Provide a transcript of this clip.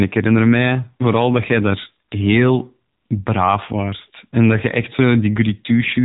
ik herinner mij vooral dat jij daar heel braaf was En dat je echt zo die goody